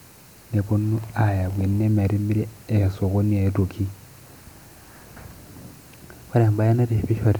neyau ene metimiri aa sokoni eetuoki. ore entoki naitishipisho